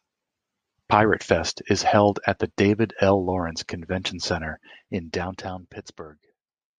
Piratefest is held at the David L. Lawrence Convention Center in downtown Pittsburgh.